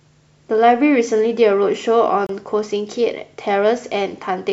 the library recently did a roadshow on Koh Seng Kiat Terence and Tan Teck